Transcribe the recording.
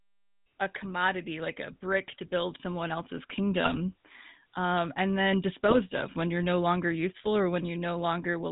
a commodity, like a brick to build someone else's kingdom. Um, and then disposed of when you're no longer useful or when you no longer will